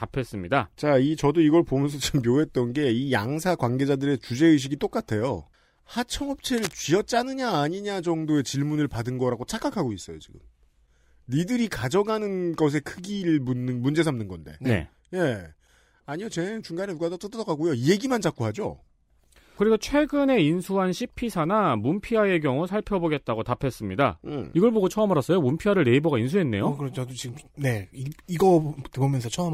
답했습니다. 자, 이 저도 이걸 보면서 참 묘했던 게 이 양사 관계자들의 주제 의식이 똑같아요. 하청업체를 쥐어짜느냐 아니냐 정도의 질문을 받은 거라고 착각하고 있어요, 지금. 니들이 가져가는 것의 크기를 묻는 문제 삼는 건데. 네. 예. 아니요, 쟤는 중간에 누가 더 뜯어가고요. 이 얘기만 자꾸 하죠. 그리고 최근에 인수한 CP사나 문피아의 경우 살펴보겠다고 답했습니다. 음. 이걸 보고 처음 알았어요. 문피아를 네이버가 인수했네요. 어, 그럼 저도 지금 네 이, 거 보면서 처음